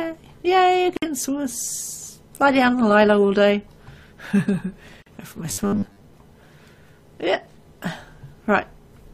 yeah, you can swim, lie down the Lilo all day. Go for my swim. Yeah. Right.